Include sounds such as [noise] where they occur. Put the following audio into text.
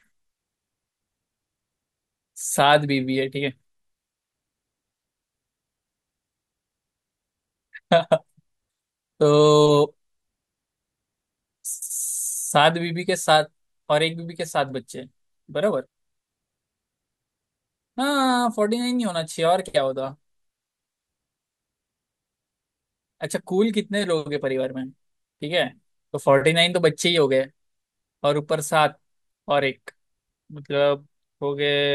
सात बीबी है ठीक है [laughs] तो सात बीबी के साथ और एक बीबी के सात बच्चे बराबर हाँ फोर्टी नाइन नहीं होना चाहिए और क्या होता अच्छा कुल कितने लोग हैं परिवार में ठीक है तो फोर्टी नाइन तो बच्चे ही हो गए और ऊपर सात और एक मतलब हो गए